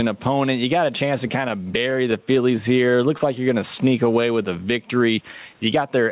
opponent, you got a chance to kind of bury the Phillies here. Looks like you're going to sneak away with a victory. You got their